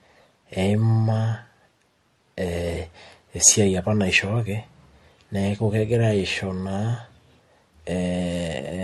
eima esiai apa naishooki, neeku kegirai aisho naa